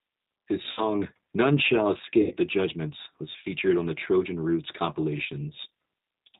His song "None Shall Escape the Judgement" was featured on the Trojan roots compilations.